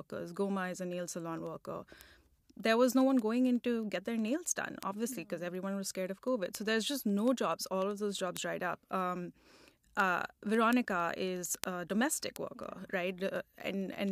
workers, Goma is a nail salon worker there was no one going in to get their nails done, obviously, because mm-hmm. everyone was scared of COVID. So there's just no jobs. All of those jobs dried up. Um, uh, Veronica is a domestic worker, right? Uh, and